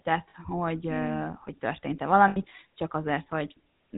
chatet, hogy, mm. hogy történt-e valami, csak azért, hogy